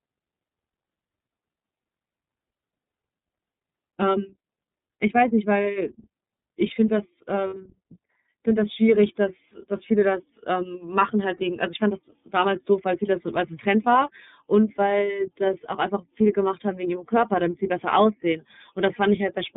Ähm, ich weiß nicht, weil ich finde das ähm, finde das schwierig, dass, dass viele das ähm, machen halt wegen, also ich fand das damals doof, weil viele das, weil es ein Trend war und weil das auch einfach viele gemacht haben wegen ihrem Körper, damit sie besser aussehen. Und das fand ich halt bei Sport